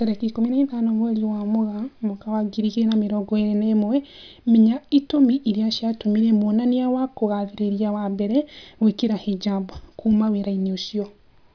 Tarĩki ikũmi na ithano mweri wa Mũgaa mwaka wa ngiri igĩri na mĩrongo ĩri na ĩmwe, Menya itũmi irĩa ciatũmire mwonania wa kugathĩrĩria wa mbere gwĩkira hijab "kuma wĩra-inĩ ucio"